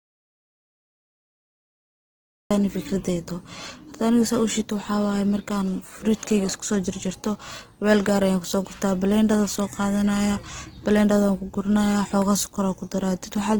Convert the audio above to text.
saa ani fikradeyta ay toxo, xor aniga saan ushitoo waxa waye, markan fruit keyga iskusojarjarto, wel qar eh ayan kusoqurta blender ayan soqadanaya, blender wankuguranaya, xoogo sokar ayan kudaraya, dad waxa